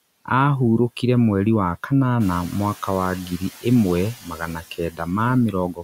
ahũrũkire mweri wa kanana mwaka wa ngiri ĩmwe magana Kenda ma mĩrongo